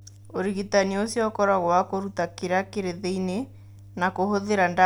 Ũrigitani ũcio ũkoragũo wa kũruta kĩrĩa kĩrĩ thĩinĩ na kũhũthĩra ndawa